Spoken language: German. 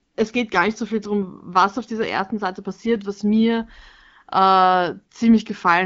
es geht gar nicht so viel drum, was auf dieser ersten Seite passiert, was mir äh, ziemlich gefallen